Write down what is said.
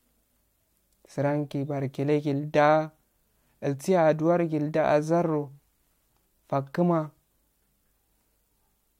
sirangi balkeregi ilda isi aduwar gi lda azar ko fakguma